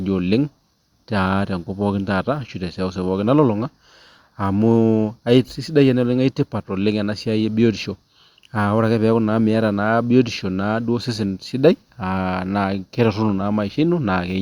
tenkop pookin ashu tee seuseu nalulung'a amu kisidai ena oleng naa keeta tipat oleng ena siai ebiotiosho ore ake pee eku Miata biotisho osesen sidai naa ketoronu naa maisha eno naa